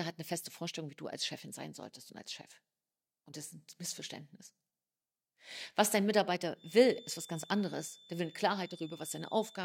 hat eine feste Vorstellung, wie du als Chefin sein solltest und als Chef. Und das ist ein Missverständnis. Was dein Mitarbeiter will, ist was ganz anderes. Der will Klarheit darüber, was seine Aufgaben